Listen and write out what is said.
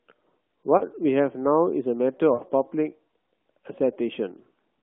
what we have now is a matter of public